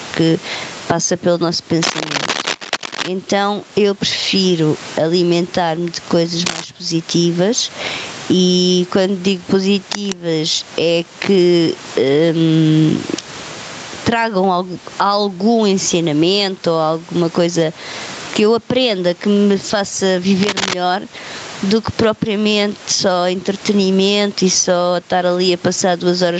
que passa pelo nosso pensamento. Então, eu prefiro alimentar-me de coisas mais positivas e quando digo positivas é que hum, tragam algu- algum ensinamento ou alguma coisa que eu aprenda que me faça viver melhor do que propriamente só entretenimento e só estar ali a passar duas horas